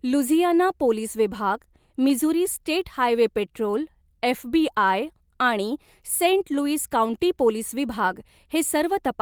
Louisiana police विभाग, Missouri State Highway Patrol, FBI आणि Saint Louis County police विभाग हे सर्व